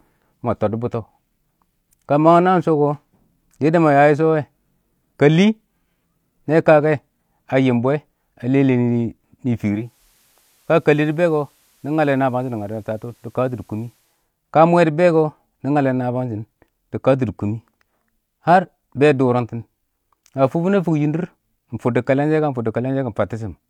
ma tɔddɔ bʊtɔ, ka mang naan shʊkɔ, ma ya yɛ shɔwɛ, kɛllɪ, nɛ kakɛ a yɪm bwɛ a lɛlɛ nɪ fɪrɪ,ka kɛllɪ dɪ bɛ kɔ, dɪ ngalɛ nabɪyang shɪn dɪ katɔ dɪ kʊmɪ, ka mwɛɛ dɪ bɛ kɔ, dɪ ngalɛ nabɪyang shɪn dɪ katɔ dɪ kʊmɪ bɛ dʊrangtɪn, na fʊk mɪ nɛ fʊk yɪndɪr ɪng fʊddɔ kɛlɛ shɛ, ka nɪ fʊddɔ kɛlɛn shɛ kɔ ɪng fattɪ shɪm,